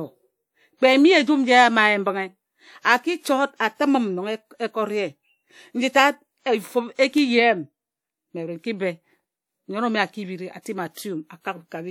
eyo. Kpe n yimi ye ejum nji e yama ye mbǝnghe a ki chot a tǝm m nong e kot ye. Nji tat efub e ki ye m mme bhǝt n ki be Nnyen ome a biri a ti njǝm a tu m a kak ka